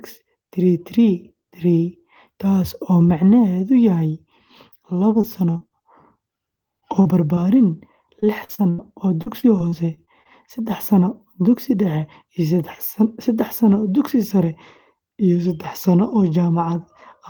two-six-three-three-three, taas oo micnaheedu yahay: lawa sano barbaarin, liix sano dugsiga hoose, sedax sano dugsiga dhexe, sedax sano dugsiga sare, iyo sedax sano jaamacad